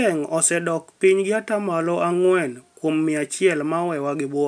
Seng osedok piny gi ata malo ang'wen kuom mia achiel ma owewa gi buok